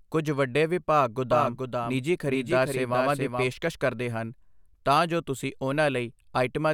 ਕੁੱਝ ਵੱਡੇ ਵਿਭਾਗ ਗੁਦਾਮ ਨਿੱਜੀ ਖ਼ਰੀਦਦਾਰ ਸੇਵਾਵਾਂ ਦੀ ਪੇਸ਼ਕਸ਼ ਕਰਦੇ ਹਨ, ਤਾਂ ਜੋ ਤੁਸੀਂ ਉਨ੍ਹਾਂ ਲਈ ਆਈਟਮਾਂ